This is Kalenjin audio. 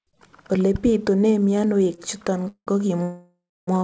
Ole pitune mionwek chutok ko kimwau